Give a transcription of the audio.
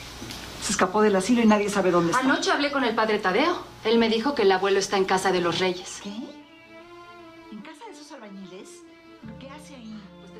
Se escapó del asilo y nadie sabe dónde está. Anoche hablé con el padre Tadeo. Él me dijo que el abuelo está en casa de los reyes. ¿Qué? ¿En casa de esos albañiles? ¿Qué hace ahí? Pues